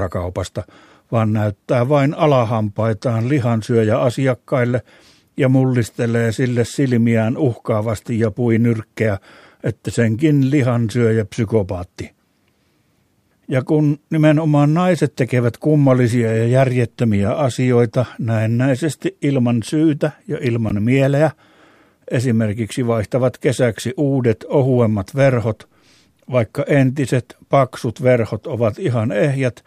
makkarakaupasta, vaan näyttää vain alahampaitaan lihansyöjä asiakkaille – ja mullistelee sille silmiään uhkaavasti ja pui nyrkkeä, että senkin lihan syö ja psykopaatti. Ja kun nimenomaan naiset tekevät kummallisia ja järjettömiä asioita näennäisesti ilman syytä ja ilman mieleä, esimerkiksi vaihtavat kesäksi uudet ohuemmat verhot, vaikka entiset paksut verhot ovat ihan ehjät